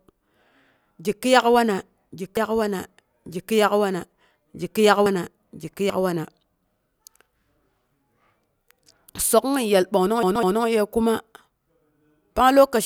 gi kɨiyak wana, gi kɨiyak wana, gi kɨyak wana, gi kɨiyak wana. Sok'ung gin yal bong nongyei kuma pang lokaa